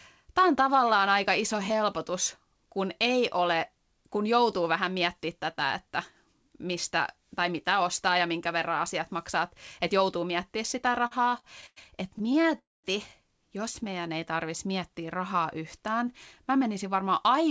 tämä on tavallaan aika iso helpotus, kun ei ole, kun joutuu vähän miettimään tätä, että mistä tai mitä ostaa ja minkä verran asiat maksaat, että joutuu miettiä sitä rahaa. Et mieti, jos meidän ei tarvitsisi miettiä rahaa yhtään, mä menisin varmaan aivan